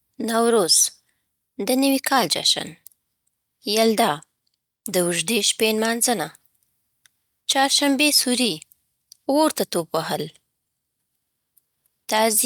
نوروز د نوي کال جشن. یلدا د اوږدې شپې نمانځنه. چهارشنبه سوری اور ته ټوپ وهل. تعزیه